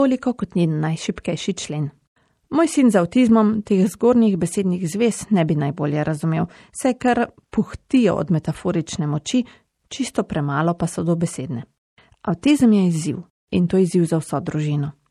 toliko kot njen najšipkejši člen. Moj sin z avtizmom teh zgornjih besednih zvez ne bi najbolje razumel, saj kar puhtijo od metaforične moči, čisto premalo pa so do besedne. Avtizem je izziv in to je izziv za vso družino.